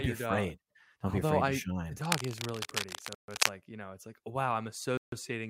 don't be afraid. Dog. Don't Although be afraid I, to shine. The dog is really pretty, so it's like you know, it's like wow, I'm associating